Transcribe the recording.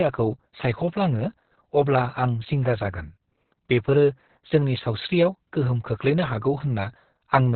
हिराखौ सायख'फ्लाङो अब्ला आं जिंगा जागोन। बेफोरो जोंनि सावस्रियाव गोहोम खोख्लैनो हागौ होन्ना आंनो